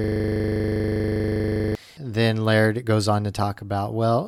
Then Laird goes on to talk about, well,